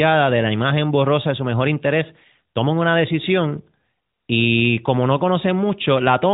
viciada de la imagen borrosa de su mejor interés, toman una decisión y como no conocen mucho, la